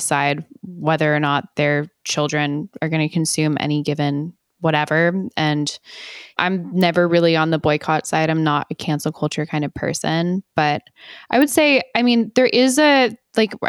decide whether or not their children are going to consume any given whatever and i'm never really on the boycott side i'm not a cancel culture kind of person but i would say i mean there is a like